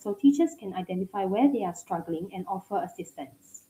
so teachers can identify where they are struggling and offer assistance